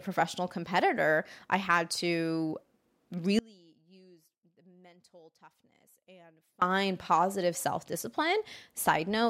professional competitor i had to really find positive self discipline. Side note,